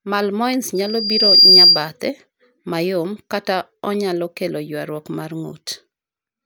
malmoense nyalo biro nya bathe, mayom ,kata onyalo kelo yarruok mar ng'ut